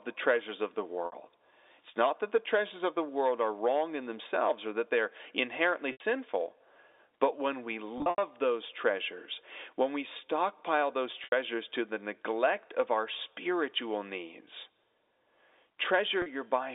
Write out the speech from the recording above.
the treasures of the world. It's not that the treasures of the world are wrong in themselves or that they're inherently sinful. But when we love those treasures, when we stockpile those treasures to the neglect of our spiritual needs, treasure your